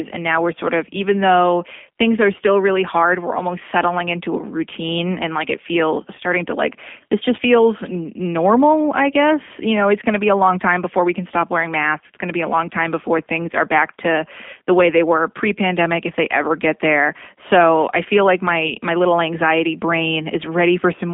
And now we're sort of, even though things are still really hard, we're almost settling into a routine and like it feels starting to like, this just feels n- normal, I guess. You know, it's going to be a long time before we can stop wearing masks. It's going to be a long time before things are back to the way they were pre pandemic, if they ever get there. So I feel like my, my little anxiety brain is ready for some